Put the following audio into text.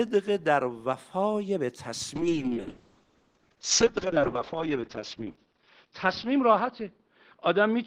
در وفای به تصمیم صدق در وفای به تصمیم تصمیم راحته آدم